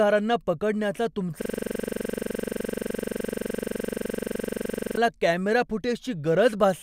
गुन्हेगारांना पकडण्याचा तुमचा तुम्हाला कॅमेरा फुटेजची गरज भासेल